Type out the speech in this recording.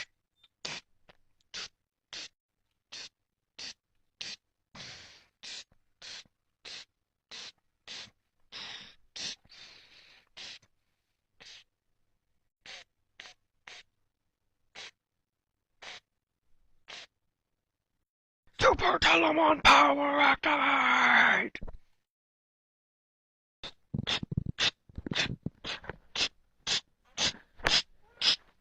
Super Telamon Power Activate!